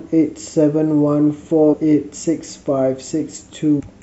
eight seven one four eight six five six two